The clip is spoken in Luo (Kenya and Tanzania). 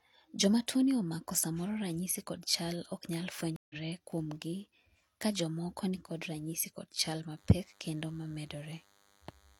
joma tuo ni omako samoro ranyisi kod chal ok nyal fwenyore kuomgi ka jomoko nikod ranyisi kod chal ma pek kendo ma medore